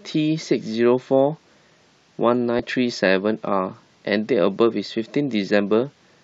T six zero four one nine three seven R and date of birth is fifteen December